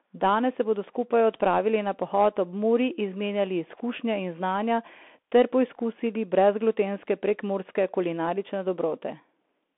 Danes se bodo skupaj odpravili na pohod ob Muri, izmenjali izkušnje in znanja ter poizkusili brezglutenske prekmurske kulinarične dobrote.